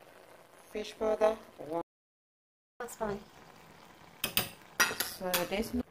fish powder one spoon so there's no